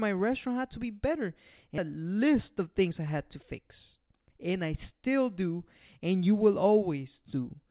My restaurant had to be better. And a list of things I had to fix. And I still do. And you will always do.